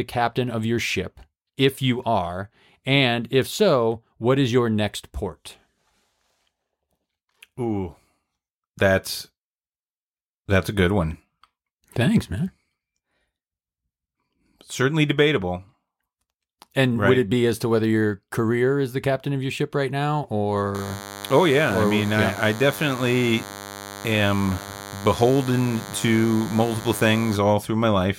captain of your ship, if you are? And if so, what is your next port? Ooh, that's that's a good one. Thanks, man. Certainly debatable. And right. would it be as to whether your career is the captain of your ship right now, or? Oh yeah, or, I mean, yeah. I, I definitely am beholden to multiple things all through my life.